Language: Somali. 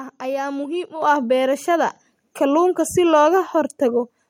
ah ayaa muhiim u ah beerashada kalluunka si looga hortago